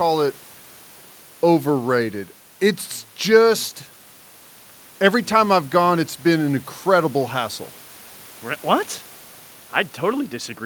call it overrated it's just every time I've gone, it's been an incredible hassle. What? I totally disagree